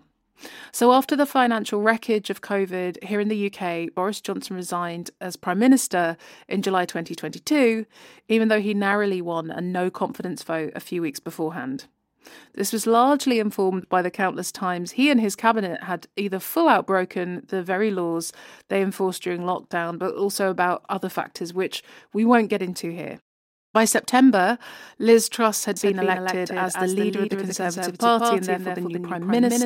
So, after the financial wreckage of COVID here in the UK, Boris Johnson resigned as Prime Minister in July 2022, even though he narrowly won a no confidence vote a few weeks beforehand. This was largely informed by the countless times he and his cabinet had either full out broken the very laws they enforced during lockdown, but also about other factors which we won't get into here. By September, Liz Truss had been elected as the leader of the Conservative Party and therefore the new Prime Minister.